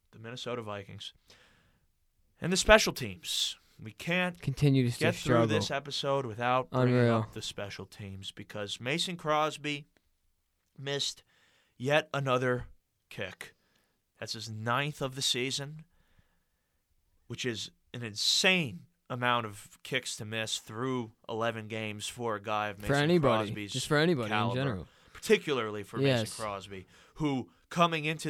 the Minnesota Vikings. And the special teams. We can't continue to get struggle. through this episode without bringing Unreal. up the special teams because Mason Crosby missed yet another kick. That's his ninth of the season, which is an insane amount of kicks to miss through 11 games for a guy of Mason for anybody, Crosby's just for anybody caliber, in general, particularly for yes. Mason Crosby, who coming into